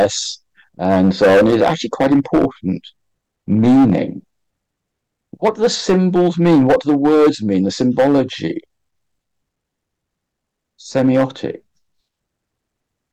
and so on, is actually quite important. Meaning. What do the symbols mean? What do the words mean? The symbology, semiotic